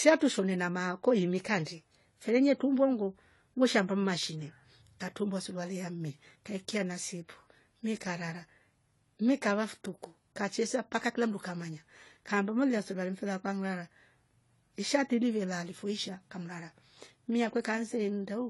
Shatu shomena makoi yumi kandi fefenye tumbo ngwo veshamba mashine ngatumbua suruali ame ngaekea na sipu nikarara nikawa fituko kacheza mpaka kila unduka manya ngambu malia surale fmfilalwe kwangrara nishati tidilive la lifoisha kamrara nia kwe kanze linda uu